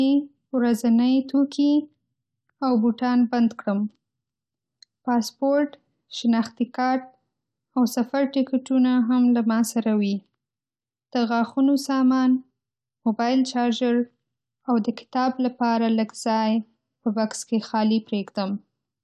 ورځنۍ توکي او بوټان بند کړم. پاسپورټ، شناختي کارت او سفر ټکټونه هم له ما سره وي. د غاښونو سامان، موبایل چارجر، او د کتاب لپاره لږ ځای په بکس کې خالي پرېږدم.